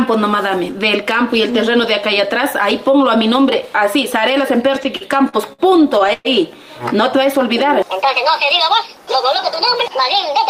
nomás dame, del campo y el terreno de acá y atrás, ahí pongo a mi nombre, así, Sarelas en y Campos, punto, ahí. No te vas a olvidar. Entonces, no, te digo vos, lo coloco tu nombre, más bien, a